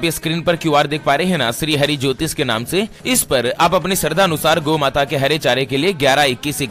screen पर Q देख पा रहे हैं ना श्री हरि ज्योतिष के नाम से इस पर आप अपनी श्रद्धा अनुसार गौ माता के हरे चारे के लिए ग्यारह इक्कीस